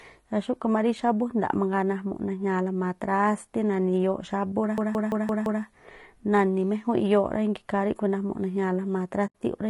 Ngaa̱ xúꞌkhu̱ má rí xábú jnda̱ꞌ mangaa, najmu̱ꞌ najña̱a̱la jma̱a trástí, na̱ni̱ iyoo xábú rá, na̱ni̱ méjún iyooꞌ rá, ngaa̱ ikhaa ríkhui̱ najmu̱ꞌ najña̱a̱la jma̱a trástiú rí